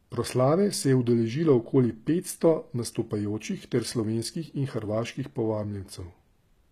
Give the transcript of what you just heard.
Proslave se je udeležilo okoli petsto nastopajočih ter slovenskih in hrvaških povabljencev.